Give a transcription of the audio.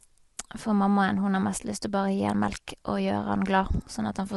For mammaen, hun har mest lyst å bare gi han melk og gjøre han glad, sånn at han